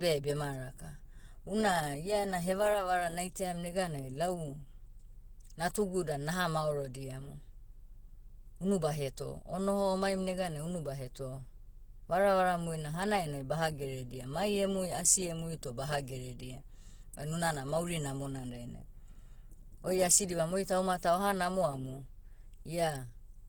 gabeai bema raka. Una ia ena hevaravara naitaiam neganai lau, natugu dan naha maorodiamu. Unu baheto. Onoho omaim neganai unu baheto. Varavaramui na hanaianai baha geredia. Mai emui asi emui toh baha geredia. An unana mauri namona dainai. Oi asidibam oi tauma ta oha namoamu, ia,